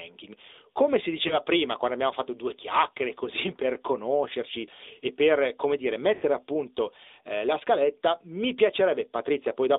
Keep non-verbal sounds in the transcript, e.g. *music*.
banking. Come si diceva prima, quando abbiamo fatto due chiacchiere così *laughs* per conoscerci e per, come dire, mettere a punto eh, la scaletta, mi piacerebbe, Patrizia, poi